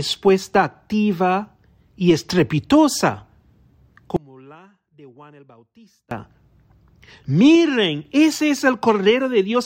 respuesta activa y estrepitosa como Miren, ese es el Cordero de Dios